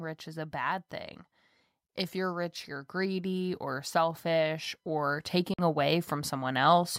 rich is a bad thing. If you're rich, you're greedy or selfish or taking away from someone else